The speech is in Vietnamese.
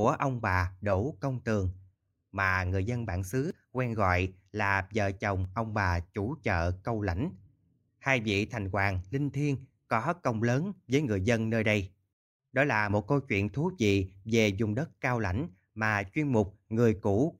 ông bà Đỗ Công Tường mà người dân bản xứ quen gọi là vợ chồng ông bà chủ chợ Câu Lãnh. Hai vị thành hoàng linh thiêng có công lớn với người dân nơi đây. Đó là một câu chuyện thú vị về vùng đất cao lãnh mà chuyên mục Người cũ